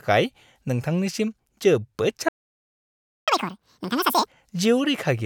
थाखाय नोंथांनिसिम जोबोद साबायखर! नोंथाङा सासे जिउ रैखागिरि।